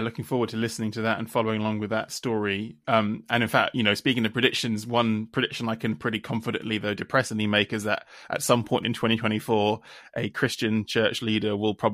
looking forward to listening to that and following along with that story. Um, and in fact, you know, speaking of predictions, one prediction I can pretty confidently, though depressingly, make is that at some point in 2024, a Christian church leader will probably